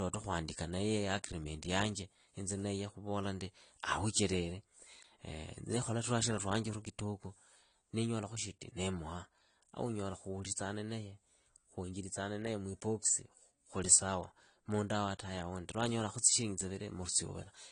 khuhandika naye agreement yanje naye khuvola ndi ahuchilile nikhola ruashara rwanjeuru kitoko ninyola khu shiti nimuha. A unyola khuhulitsane naye khuli sawa. Lwanyolakhu silinji tsivili musyuvila